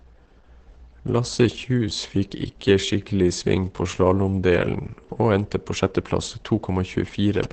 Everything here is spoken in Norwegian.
Lasse Kjus fikk ikke skikkelig sving på slalåmdelen, og endte på sjetteplass, 2,24 bak Raich.